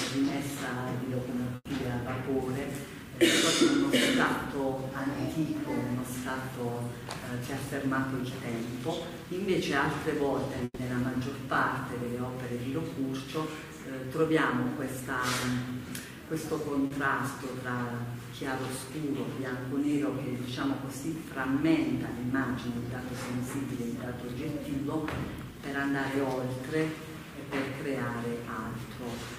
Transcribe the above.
rimessa di locomotive a vapore, proprio uno stato antico, uno stato eh, che ha fermato il tempo, invece altre volte nella maggior parte delle opere di Locurcio eh, troviamo questa, questo contrasto tra chiaro scuro, bianco nero che diciamo così frammenta l'immagine di dato sensibile, di dato oggettivo per andare oltre e per creare altro.